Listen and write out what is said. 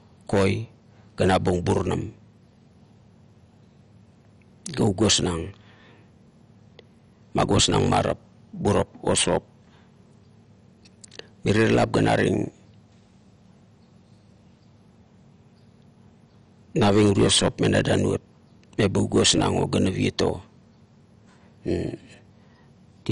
koi ga nabung burunam ga ugosmeng, magosmeng marap burap o sop. Mirie lop ga naring, meba ugosmeng o ga nariet o "ur" tie